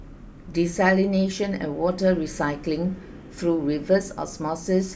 desalination and water recycling through reverse osmosis